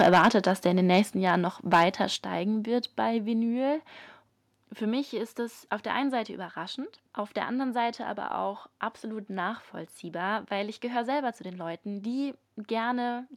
erwartet, dass der in den nächsten Jahren noch weiter steigen wird bei Vinyl. Für mich ist das auf der einen Seite überraschend, auf der anderen Seite aber auch absolut nachvollziehbar, weil ich gehöre selber zu den Leuten, die gerne